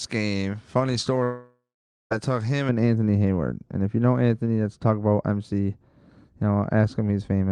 game, funny story, I took him and Anthony Hayward. And if you know Anthony, let's talk about MC. You know, ask him he's famous,